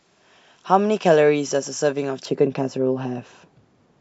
How Many Calories Does A Serving of Chicken Casserole Have